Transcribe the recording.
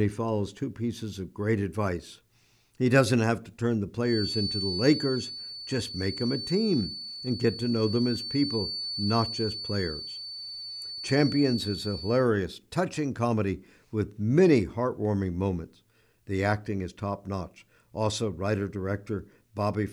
he follows two pieces of great advice. He doesn't have to turn the players into the Lakers, just make them a team and get to know them as people, not just players. Champions is a hilarious, touching comedy with many heartwarming moments. The acting is top notch. Also, writer director Bobby